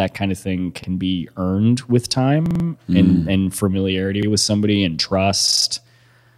that kind of thing can be earned with time mm. and hmm. and familiarity with somebody and trust